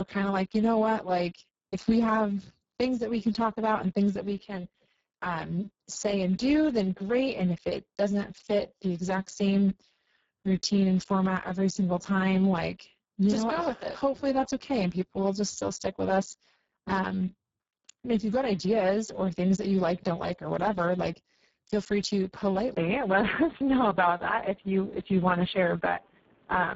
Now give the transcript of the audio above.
We're kind of like, you know what, like if we have things that we can talk about and things that we can um, say and do, then great. And if it doesn't fit the exact same routine and format every single time. Like, you just go with it. Hopefully that's okay. And people will just still stick with us. Um, I mean, if you've got ideas or things that you like, don't like, or whatever, like feel free to politely let us know about that if you if you want to share. But um